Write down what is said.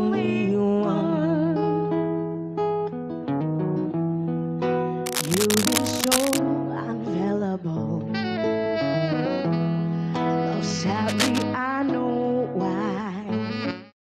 only one. You've been so unavailable. Oh, sadly, I know why.